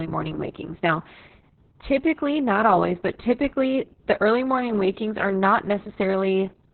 morning wakings. Now, typically, not always, but typically the early morning wakings are not necessarily